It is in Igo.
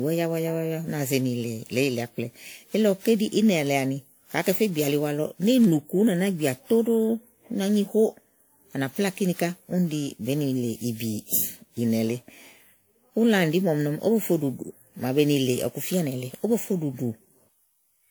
wáyá wáyá ú nàa ze ni yìlè nèé yilè ákplewɛ elílɔké ɖí ínɛ̀ lèe àni ka àá kɛ fé gbì aliwa lɔ néènù ku úni à nàáa gbìà tóɖòo ú nàá nyi nó à nà pláà kíni ká úni ɖi bèé ni yìlè ìbì ìnɛ̀ lèe úlãnì ɖi màa ɔmi nɔ ɔmi ówó bo fo ɖùɖù màa be ni yìlè ɔkufíà ìnɛ̀ lèe, ówó bo fo ɖùɖù